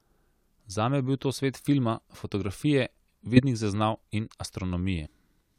Zame je bil to svet filma, fotografije, vidnih zaznav in astronomije.